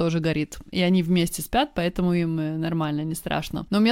тоже горит. И они вместе спят, поэтому им э, нормально, не страшно. Но у меня